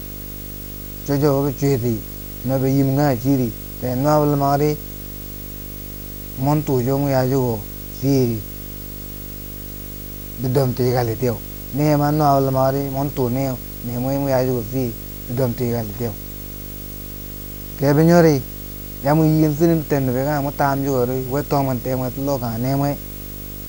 cho cho bi switi no bi yiim kangha chiri tee nuwabo luma di, mwantuu chomoyaa chiko fiye bi dom tikali tiye, nee ma nuwabo lumari, mwan tuu nee tuu nee yan chiko fiye bidom tikali tiyeu. Kebo nyori ya yiiken fren biten nobo kangheri mo tabum chikori, we too mwentee mwe ti loh kangha nee mwe?